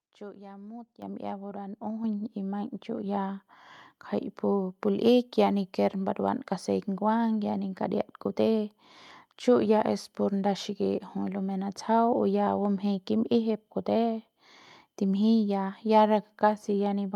chu ya mut ya mi'ia burua njuiñ y maiñ ya chu ya ngjai pu pu l'ik ya ninker buruan kaseiñ nguang ya ni kadia kute chu ya es pu nda xiki jui lumei natsjau o ya bumjeiñ kimjie'ep kute timjiñ ya ya ra casi ya